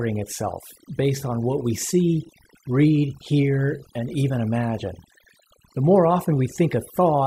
itself based on what we see, read, hear, and even imagine. The more often we think a thought,